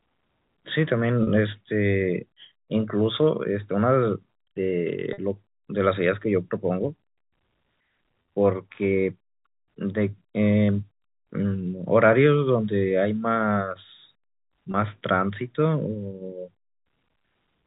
Sí, también, este, incluso, este, una de, de lo, de las ideas que yo propongo, porque de eh, mm, horarios donde hay más, más tránsito o